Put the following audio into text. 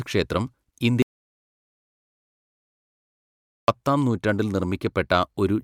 ഇന്ത്യയിലെ പത്താംനൂറ്റാണ്ടിൽ നിർമ്മിക്കപ്പെട്ട ഒരു